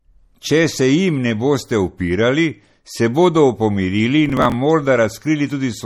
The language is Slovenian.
Če se jim ne boste upirali, se bodo pomirili in vam morda razkrili tudi